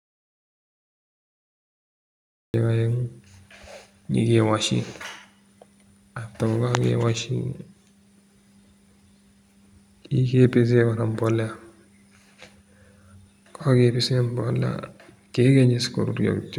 aeng'u inyokewoshi after kokokewoshi inyokibisen kora mbolea kekeny iis korurio kityok